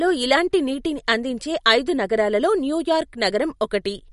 ఇలాంటి నీటిని అందించే ఐదు నగరాలలో న్యూయార్క్ నగరం ఒకటి.